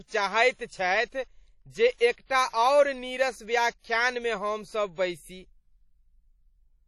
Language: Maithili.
चाहैत छथि जे एकटा आओर नीरस व्याख्यानमे हमसब बैसी।